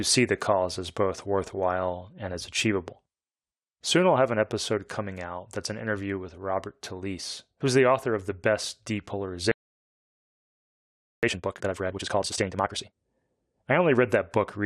see the cause as both worthwhile and as achievable. Soon I'll have an episode coming out that's an interview with Robert Talisse, who's the author of the best depolarization book that I've read, which is called Sustaining Democracy. I only read that book